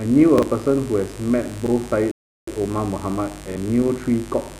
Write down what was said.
I knew a person who has met both Syed Omar Mohamed and Neo Chwee Kok